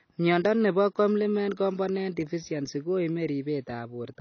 Miondo nebo Complement component deficiency ko ime ribet ab borto